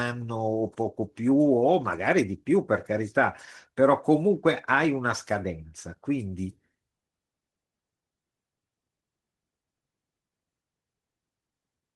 anno o poco più, o magari di più, per carità però comunque hai una scadenza, quindi